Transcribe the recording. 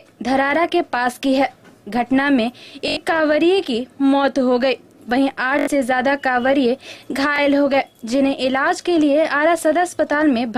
धरारा के पास की है घटना में एक कांवरिये की मौत हो गई वहीं आठ से ज्यादा कांवरिये घायल हो गए जिन्हें इलाज के लिए आरा सदर अस्पताल में